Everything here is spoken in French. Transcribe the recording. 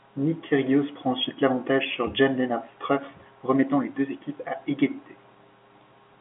Nick Kyrgios prend ensuite l'avantage sur Jan-Lennard Struff, remettant les deux équipes à égalité.